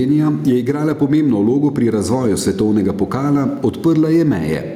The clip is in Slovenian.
je igrala pomembno vlogo pri razvoju svetovnega pokala, odprla je meje.